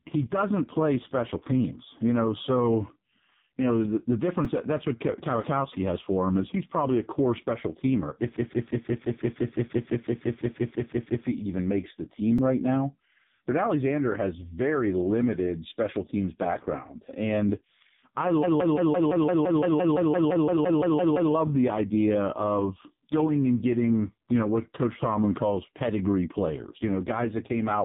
he doesn't play special teams. You know, so you know the, the difference that, that's what Kwiatkoski has for him is he's probably a core special teamer if he even makes the team right now. But Alexander has very limited special teams background. And I love the idea of going and getting, you know, what Coach Tomlin calls pedigree players, you know, guys that came out